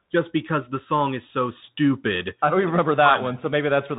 okay. just because the song is so stupid. I don't even remember that one, so maybe that's for the